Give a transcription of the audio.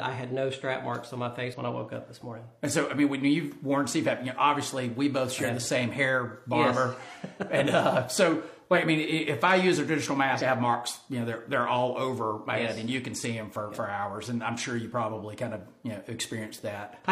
I had no strap marks on my face when I woke up this morning. And so, I mean, when you've worn CPAP, you know, obviously we both share the same hair barber. Yes. and uh, so well, I mean, if I use a traditional mask, I have marks. You know, they're they're all over my yes. head, and you can see them for, yep. for hours. And I'm sure you probably kind of you know experienced that. I